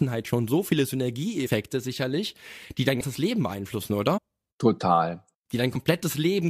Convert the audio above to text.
schon so viele Synergieeffekte sicherlich, die dein ganzes Leben beeinflussen, oder? Total. Die dein komplettes Leben